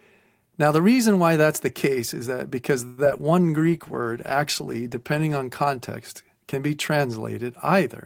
Now, the reason why that's the case is that because that one Greek word actually, depending on context, can be translated either